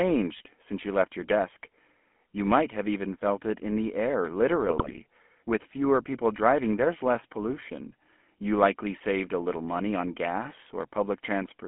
changed since you left your desk. You might have even felt it in the air, literally. With fewer people driving, there's less pollution. You likely saved a little money on gas or public